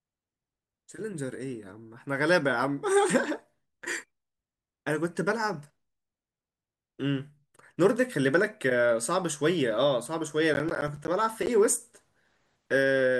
تشالنجر ايه يا عم احنا غلابة يا عم انا كنت بلعب امم نورديك خلي بالك آه، صعب شويه اه صعب شويه لان انا كنت بلعب في اي ويست اه